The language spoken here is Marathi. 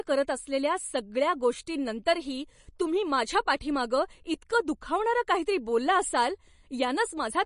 करत असलेल्या सगळ्या गोष्टींनंतरही तुम्ही माझ्या पाठीमागे इतकं दुखावणारं काहीतरी बोलला असाल यानंच माझा